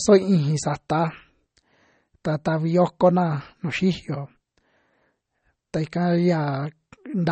iixi sataa, ta tavi yokonaa nuju xiyo ta ika yaa nta